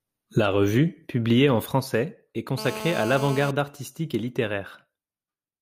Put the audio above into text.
La revue, publiée en français, est consacrée à l'avant-garde artistique et littéraire.